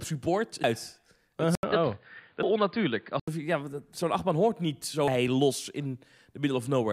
support. Het uit. Uh-huh. ziet, dat, oh. dat, heel onnatuurlijk. Alsof ja, zo'n achtbaan hoort niet zo vrij los in de middle of nowhere